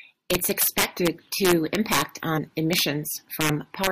It is expected to impact on emissions from power